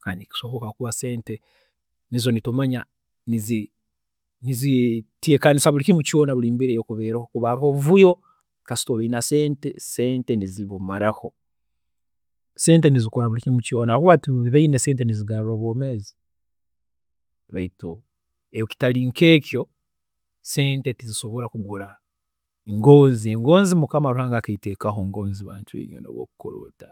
kandi nikisoboka habwokuba sente izo tomanya nizi niziteekaniza buri kintu kyoona buri mbeera eyi okuba orumu nka emivuyo kasita oba oyine sente, sente nizibumaramu, sente nizikora buli kimu kyoona habwokuba sente nizigarra obwoomeezi baitu ekitari nkekyo, sente tizisobola kugura ngonzi, engonzi Mukama Ruhanga akaiteekaho ngonzi bantu inywe, nobu okukora ota